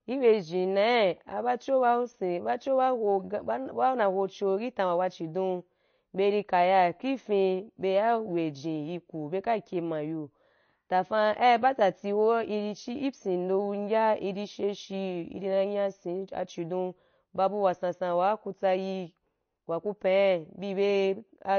Ki be jen leye bacho ba sen bacho ba hoga ba na ho acho ki tan wa wa chidon be ri kaya ki fyin be ya wai ajen yi aku be ka kye ma yu ta fa ai batati ho i di chi ki byin ndo agyen i ri shashi i di ma nya a – asun bu hidon ba nu wa sansan wa ku tsa yi wa ku pan’i bi be a